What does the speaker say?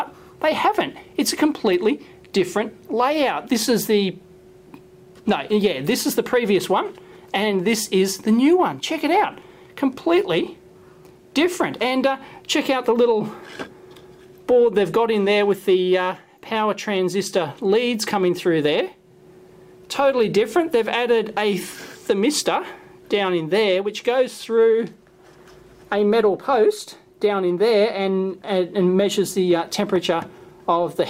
they haven't. It's a completely different layout. This is the no, yeah, this is the previous one and this is the new one. Check it out. Completely different. And uh, check out the little board they've got in there with the uh, power transistor leads coming through there. Totally different. They've added a thermistor down in there which goes through a metal post down in there and, and, and measures the uh, temperature of the